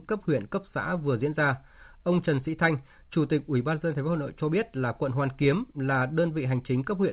cấp huyện cấp xã vừa diễn ra, ông Trần Sĩ Thanh, Chủ tịch Ủy ban dân thành phố Hà Nội cho biết là quận Hoàn Kiếm là đơn vị hành chính cấp huyện